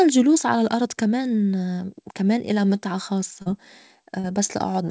الجلوس على الأرض كمان- كمان إلا مِتعة خاصّة بس لأعُّد